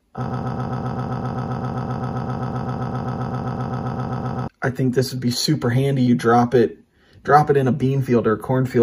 uh, I think this would be super handy. You drop it, drop it in a bean field or cornfield